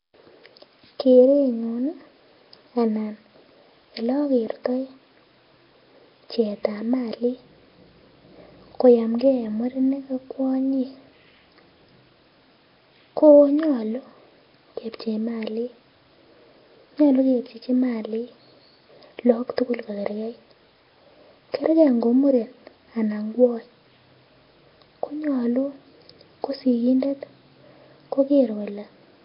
Kerenyun anan oleakertoi pcheet ap malik koyamkei eng murenik ak kwonyik ko nyolu kepchei malik nyolu kepchechi malik laak tukul kokerkeit kerkei ngo muren anan kwony konyolu ko sikindet ko kerei kole